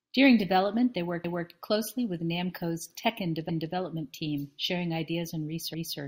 During development they worked closely with Namco's "Tekken" development team, sharing ideas and research.